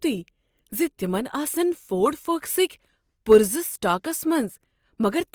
ز تمن آسن فورڈ فوکسٕکۍ پُرزٕ سٹاكس منٛز مگر